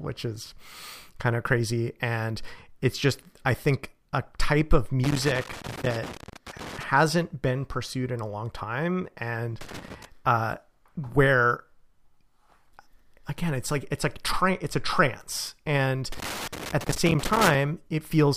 which is kind of crazy. And it's just, I think, a type of music that hasn't been pursued in a long time and uh, where again it's like it's like tra- it's a trance and at the same time it feels